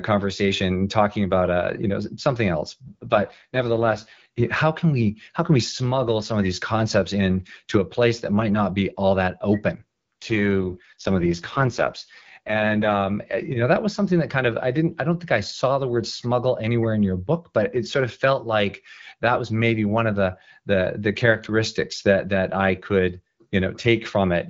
conversation talking about uh, you know something else but nevertheless how can we how can we smuggle some of these concepts in to a place that might not be all that open to some of these concepts and um, eh, you know that was something that kind of i didn't i don't think i saw the word smuggle anywhere in your book but it sort of felt like that was maybe one of the the, the characteristics that that i could you know take from it